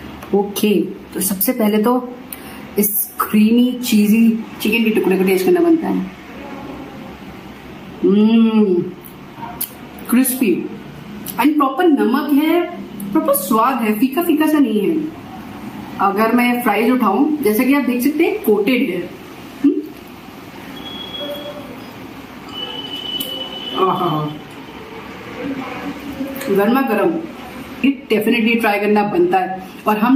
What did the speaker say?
okay okay, तो सबसे पहले तो इस क्रीमी चीज़ी चिकन के टुकड़े को टेस्ट करना बनता है क्रिस्पी एंड प्रॉपर नमक है प्रॉपर स्वाद है फीका फीका सा नहीं है अगर मैं फ्राइज उठाऊं जैसा कि आप देख सकते हैं कोटेड है गर्मा गर्म ये डेफिनेटली ट्राई करना बनता है और हम